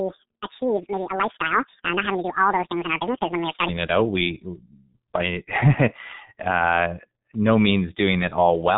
achieve maybe a lifestyle, uh, not having to do all those things in our business, because when we were starting it out, we by uh, no means doing it all well,